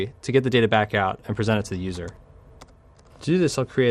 to get the data back out and present it to the user. To do this, I'll create a